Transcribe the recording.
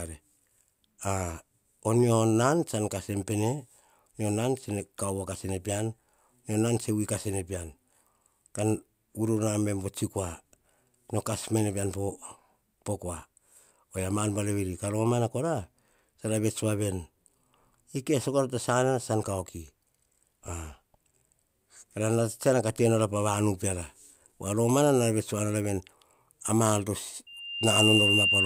naiana. Mionana tse vui kassene pean ko mio nan tse kaovo kassene pean. Ko kas mene pian po kua, ma ar buar veri kora. Vets voa vene mukai kora tsan kauki, kara natsiana ka tenora pa vanu piara.